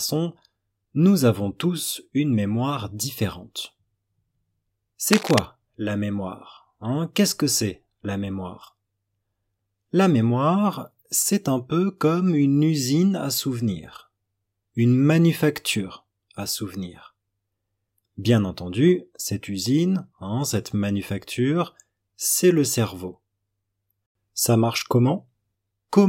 façon, nous avons tous une mémoire différente. C'est quoi la mémoire hein? Qu'est-ce que c'est la mémoire La mémoire, c'est un peu comme une usine à souvenirs, une manufacture à souvenirs. Bien entendu, cette usine, hein, cette manufacture, c'est le cerveau. Ça marche comment